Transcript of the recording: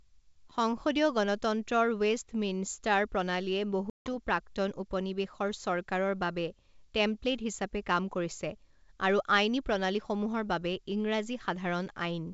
সংসদীয় গণতন্ত্ৰৰ ৱেষ্টমিনষ্টাৰ প্ৰণালীয়ে বহুতো প্ৰাক্তন উপনিৱেশৰ চৰকাৰৰ বাবে টেমপ্লেট হিচাপে কাম কৰিছে, আৰু আইনী প্ৰণালীসমূহৰ বাবে ইংৰাজী সাধাৰণ আইন।